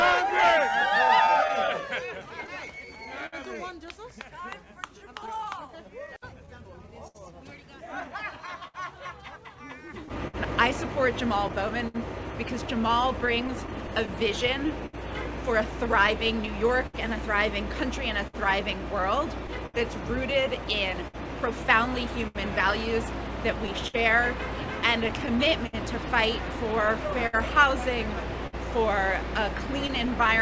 Congress! one, I support Jamaal Bowman because Jamaal brings a vision for a thriving New York and a thriving country and a thriving world that's rooted in profoundly human values that we share and a commitment to fight for fair housing, for a clean environment,